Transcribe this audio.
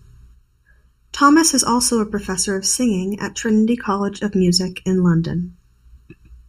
Thomas is also a Professor of Singing at Trinity College of Music in London.